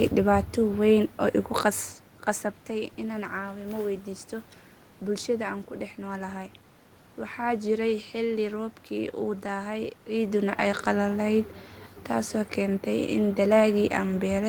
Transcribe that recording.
dhibaato weyn oo igu khasabtay inaan caawimo waydiisto bulshada aan ku dhex noolahay. Waxaa jiray xilli roobkii uu daahay ciiduna ay qallalayd taasoo keentay in dalagii aan beeray